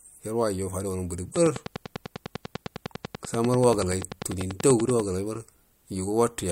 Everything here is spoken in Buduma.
yarwaijo fadawan budu barrə so warə wa galgai tuni ndagudo wagalgar waru yugo wafaga